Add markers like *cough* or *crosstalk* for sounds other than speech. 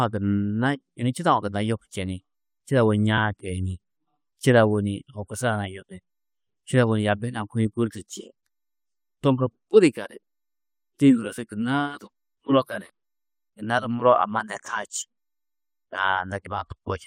gunna yunu čidawo gunna yohu čeni. Čidawo ñaa-ã keyini, čidawo ni horkusa huna yohi, čidawo ni yaabi hunã ko-ĩ gôrdi čî, to muro budi gali, *unintelligible* *unintelligible* gunna du muro amma nerkaa čî, aã anna giba-ã to koo